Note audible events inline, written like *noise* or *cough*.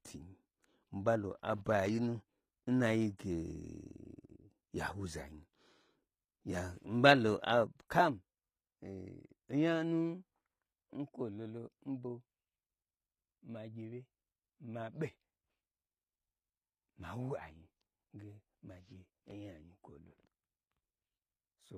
egiptinyi mi balo abayi nu nna yige yahuza nyi *unintelligible* ya mbalo cam onyanu nkwolola nɓo magye wye ma ɓe ma wu anyi nge ma gye onya nu nkwolo so